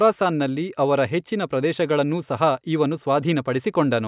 ಖೊರಾಸಾನ್ನಲ್ಲಿ ಅವರ ಹೆಚ್ಚಿನ ಪ್ರದೇಶಗಳನ್ನೂ ಸಹ ಇವನು ಸ್ವಾಧೀನಪಡಿಸಿಕೊಂಡನು.